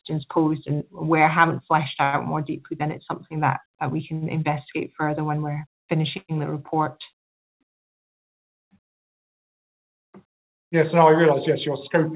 posed and where I haven't fleshed out more deeply, then it's something that that we can investigate further when we're finishing the report. Yes, so now I realise, yes, your scope